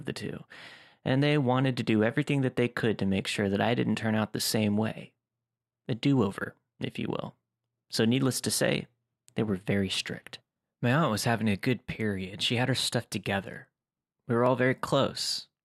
the two, and they wanted to do everything that they could to make sure that I didn't turn out the same way. A do over, if you will. So, needless to say, they were very strict. My aunt was having a good period. She had her stuff together. We were all very close.